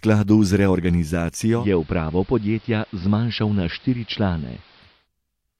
skladu z reorganizacijo je upravo podjetja zmanjšal na štiri člane.